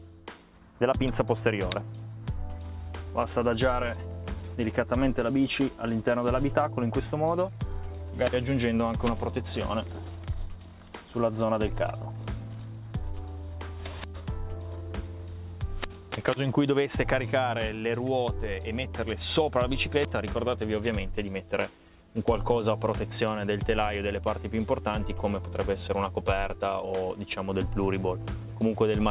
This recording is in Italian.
della pinza posteriore. Basta adagiare delicatamente la bici all'interno dell'abitacolo in questo modo, magari aggiungendo anche una protezione sulla zona del carro. Nel caso in cui doveste caricare le ruote e metterle sopra la bicicletta, ricordatevi ovviamente di mettere un qualcosa a protezione del telaio e delle parti più importanti, come potrebbe essere una coperta o diciamo del pluriball, comunque del